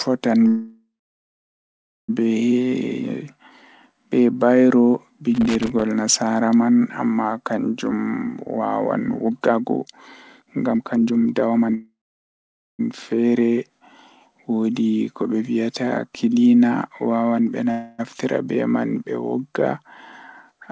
ngal. Nde eɓe jogii, ngelɗi nafaade baawtoore e laawol. Nguuraande eƴƴam, ko heewɓe gasaare, teeŋgol, ko ngelɗi ndiyam nafaade. Hikkinaa